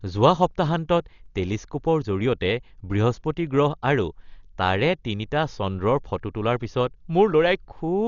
যোৱা সপ্তাহান্তত টেলিস্ক'পৰ জৰিয়তে বৃহস্পতি গ্ৰহ আৰু তাৰে তিনিটা চন্দ্ৰৰ ফটো তোলাৰ পিছত মোৰ ল'ৰাই খুব